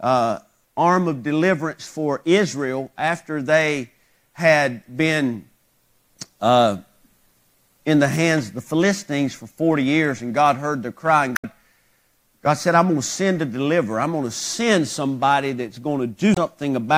uh, arm of deliverance for Israel after they had been uh, in the hands of the Philistines for 40 years and God heard their cry and God said, I'm going to send a deliverer. I'm going to send somebody that's going to do something